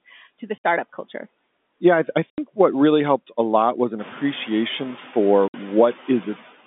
to the startup culture? Yeah, I, th- I, think what really helped a lot was an appreciation for what is it